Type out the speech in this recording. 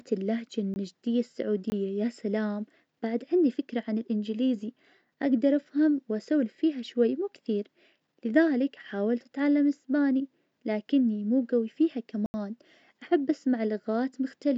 أول شي أحط الموية في الدلة, وأخليه يغلي, بعديه نظيف البن المطحو, بعدين اتركه يغلي شوي, بعدها أضيف الهيل عشان يعطيه نكهة زينة, يا سلام! أحب اشربها مع التمر,